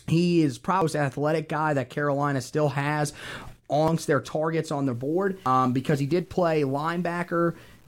He is probably most athletic guy that Carolina still has on amongst their targets on the board um, because he did play linebacker.